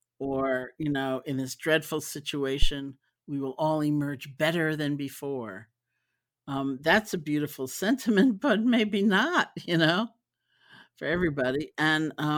or, you know, in this dreadful situation, we will all emerge better than before. Um, that's a beautiful sentiment, but maybe not, you know, for everybody. And